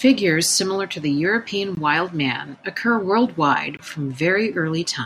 Figures similar to the European wild man occur worldwide from very early